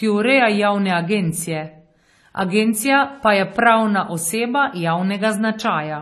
ki ureja javne agencije, agencija pa je pravna oseba javnega značaja.